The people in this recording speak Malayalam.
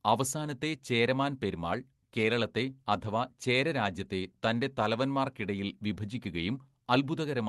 അവസാനത്തെ ചേരമാൻ പെരുമാൾ കേരളത്തെ, അഥവാ ചേരരാജ്യത്തെ തൻ്റെ തലവന്മാർക്കിടയിൽ വിഭജിക്കുകയും അത്ഭുതകരമായി